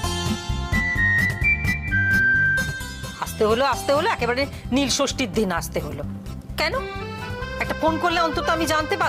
আসতে হলো আসতে হলো একেবারে নীল ষষ্ঠীর দিন আসতে হলো কেন একটা ফোন করলে অন্তত আমি জানতে